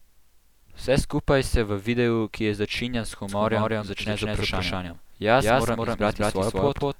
Vse skupaj se v videu, ki je začinjen s humorjem, začne z vprašanjem: "Jaz moram izbrati svojo pot?